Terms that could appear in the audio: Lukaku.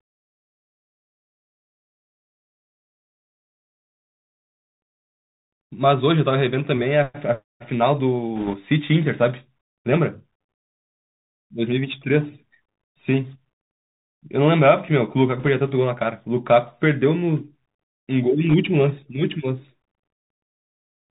Mas hoje eu tava revendo também a, a final do City Inter, sabe? Lembra? 2023. Sim. Eu não lembrava que, meu, que o Lukaku perdia tanto gol na cara. O Lukaku perdeu no, um gol no último lance. No último lance.